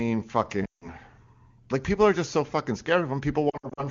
fucking like people are just so fucking scared of them. People want to run from